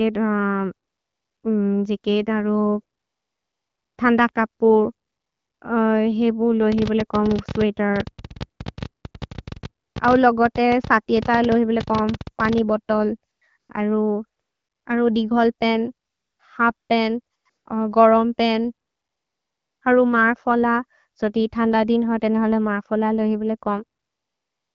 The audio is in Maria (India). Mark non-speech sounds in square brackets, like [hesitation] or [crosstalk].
[hesitation] अरु [hesitation] थन्द कपुर्, हेबु लोहि बोले कम्, स्वेतेर्। अरु लोगते सति एत लोहि बोले कम्, पनि बोतोल्, अरु [hesitation] दिघल् पेन्, हप् पेन्, गरम् पेन्, अरु मर्फोल, जोदि थन्द दिन् हौ देने हले मर्फोल लोहि बोले कम्।